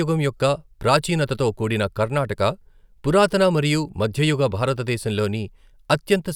యుగం యొక్క ప్రాచీనతతో కూడిన కర్ణాటక, పురాతన మరియు మధ్యయుగ భారతదేశంలోని అత్యంత